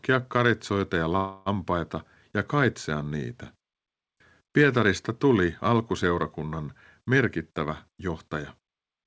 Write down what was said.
karitsoita ja lampaita ja kaitsea niitä. Pietarista tuli alkuseurakunnan merkittävä johtaja.